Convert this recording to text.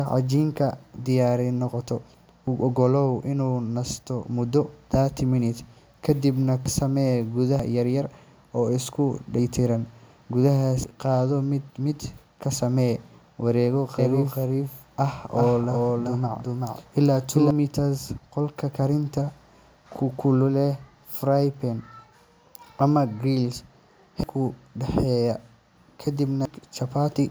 cajiinka diyaar noqdo, oggolow inuu nasato muddo thirty minutes, kadibna ka samee kubbad yar yar oo isku dheellitiran. Kubbadahaas qaado mid mid, ka samee wareegyo khafiif ah oo leh dhumuc ilaa two millimeters. Qolka karinta ku kululee frying pan ama griddle heerkul dhexdhexaad ah, kadibna chapati.